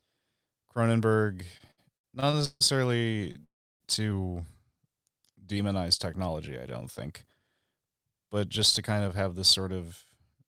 Cronenberg not necessarily to demonize technology, I don't think, but just to kind of have this sort of